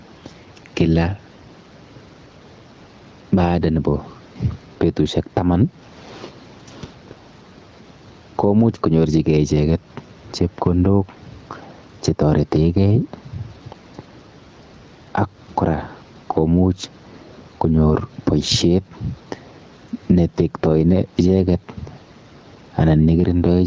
kila baada nebo betushek taman komuch konyorchingei icheket chepkondok chetoretegei ak kora komuch konyor boishet netektoi icheket anan nekirindoi